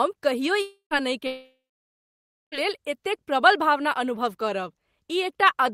हम कहियो ई नहि लेल एतेक प्रबल भावना अनुभव करब। ई एकटा